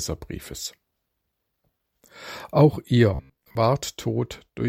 Epheserbriefes. Auch ihr wart tot durch